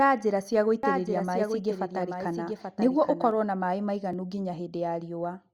njĩra cia gũitĩrĩria maĩĩ cingĩbatarĩkana nĩguo ũkorwo na maĩĩ maiganu nginya hĩndĩ ya riũa